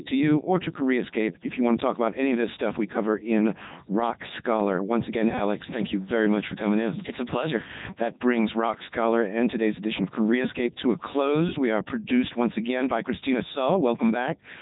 to you or to KoreaScape if you want to talk about any of this stuff we cover in ROK Scholar. Once again, Alex, thank you very much for coming in. It's a pleasure. That brings ROK Scholar and today's edition of KoreaScape to a close. We are produced once again by Christina Saw. Welcome back.